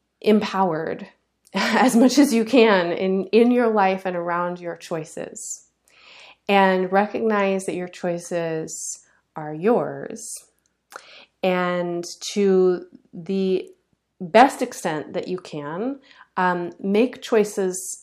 empowered as much as you can in, in your life and around your choices. And recognize that your choices are yours and to the best extent that you can, um, make choices